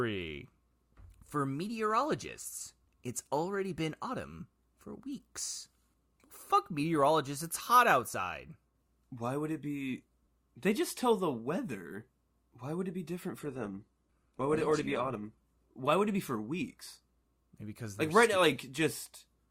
three. For meteorologists, it's already been autumn for weeks. Fuck meteorologists, it's hot outside. Why would it be. They just tell the weather. Why would it be different for them? Why would Me it already too. be autumn? Why would it be for weeks? Maybe because like right now, like just